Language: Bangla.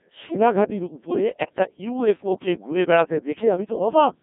সেনা ঘাঁটির ওপরে একটা ইউএফওকে ঘুরে বেড়াতে দেখে আমি তো অবাক!